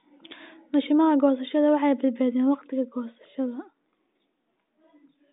Mashiinnada goosashada waxay badbaadiyaan wakhtiga goosashada.